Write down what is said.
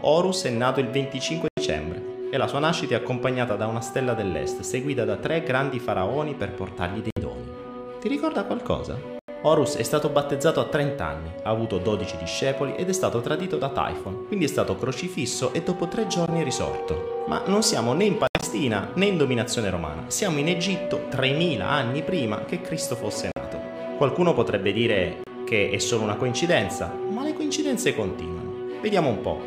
Horus è nato il 25 dicembre e la sua nascita è accompagnata da una stella dell'est, seguita da tre grandi faraoni per portargli dei doni. Ti ricorda qualcosa? Horus è stato battezzato a 30 anni, ha avuto 12 discepoli ed è stato tradito da Typhon, quindi è stato crocifisso e dopo tre giorni è risorto. Ma non siamo né in Palestina né in dominazione romana, siamo in Egitto 3000 anni prima che Cristo fosse nato. Qualcuno potrebbe dire che è solo una coincidenza, ma le coincidenze continuano. Vediamo un po'.